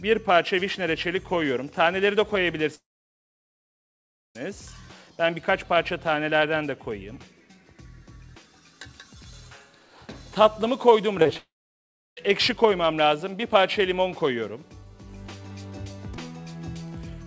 bir parça vişne reçeli koyuyorum. Taneleri de koyabilirsiniz, koyabilirsiniz. Ben birkaç parça tanelerden de koyayım. Tatlımı koydum reçelle. ekşi koymam lazım. Bir parça limon koyuyorum.